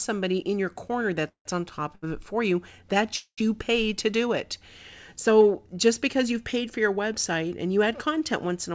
somebody in your corner that's on top of it for you that you pay to do it. So just because you've paid for your website and you add content once in a